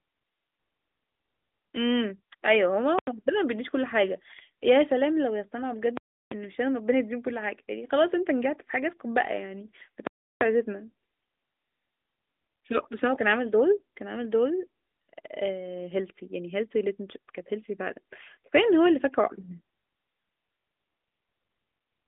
امم ايوه هو ما- ربنا ما بيديش كل حاجه يا سلام لو يقتنعوا بجد ان مش لازم ربنا يديهم كل حاجه يعني خلاص انت نجحت في حاجه اسكت بقى يعني ما في عزتنا بس هو بس هو كان عامل دور كان عامل دور هيلثي يعني هيلثي ريليشنشيب كانت هيلثي فعلا كفايه ان هو اللي فاكره عقلي.